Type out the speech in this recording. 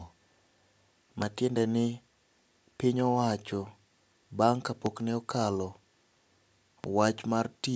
matiende ni piny owacho bang ka pok nokalo wach mar